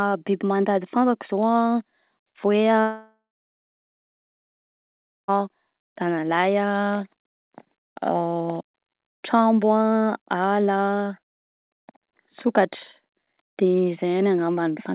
biby mandady fantako zao an: voay an, tagnalahy an, trambo a, ala a, sokatra, de zay ihany angamba no